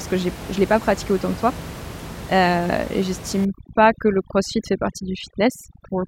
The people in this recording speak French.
parce que je ne l'ai pas pratiqué autant que toi. Euh, et j'estime pas que le crossfit fait partie du fitness, pour le